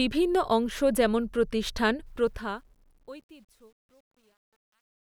বিভিন্ন অংশ যেমন প্রতিষ্ঠান, প্রথা, ঐতিহ্য, প্ৰক্ৰিয়া ও আইন